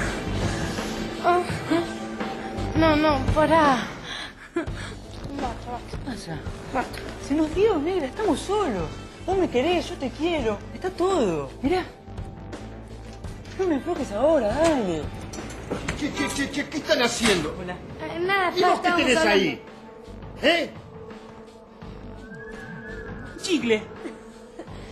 no, pará. No, no, ¿Qué pasa? Se nos dio, negra, estamos solos. Vos me querés, yo te quiero. Está todo. Mirá. No me enfoques ahora, dale. ¿Qué, qué, qué, qué, están haciendo? Hola. Eh, nada, ¿Y vos qué tenés ahí? ¿Eh? Chicle.